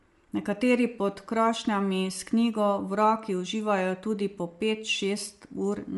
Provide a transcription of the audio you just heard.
Nekateri pod krošnjami s knjigo v roki uživajo tudi po pet, šest ur